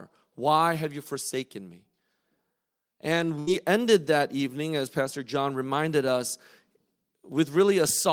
Why have you forsaken me? And we ended that evening, as Pastor John reminded us, with really a